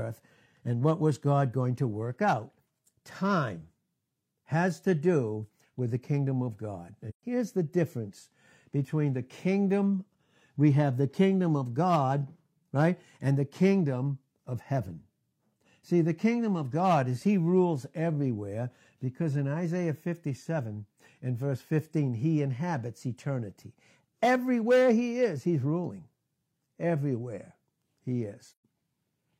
earth and what was God going to work out? Time has to do with the kingdom of God. And here's the difference between the kingdom, we have the kingdom of God, right, and the kingdom of heaven. See, the kingdom of God is He rules everywhere because in Isaiah 57 and verse 15, He inhabits eternity. Everywhere He is, He's ruling. Everywhere He is.